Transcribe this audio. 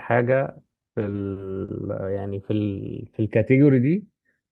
حاجة في ال... يعني في ال... في الكاتيجوري دي